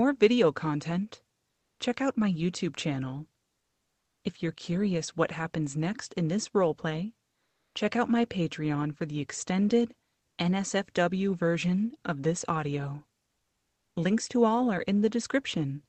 more video content, check out my YouTube channel. If you're curious what happens next in this roleplay, check out my Patreon for the extended NSFW version of this audio. Links to all are in the description.